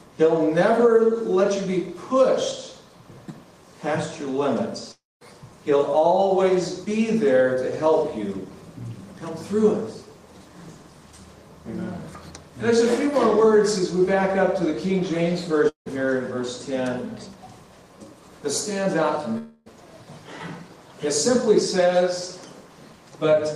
He'll never let you be pushed past your limits. He'll always be there to help you come through it. Amen. And there's a few more words as we back up to the King James Version here in verse 10 that stands out to me. It simply says, But